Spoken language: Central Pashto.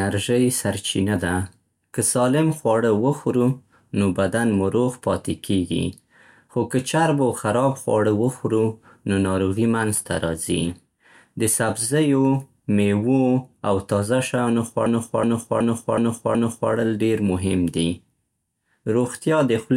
انرژۍ سرچینه ده. که سالم خواړه وخورو، نو بدن مو روغ پاتې کېږي. خو که چرب او خراب خواړه وخورو، نو ناروغي منځ ته راځي. د سبزیو، مېوو، او تازه شیانو خوړل ډېر مهم دي. روغتیا د خولې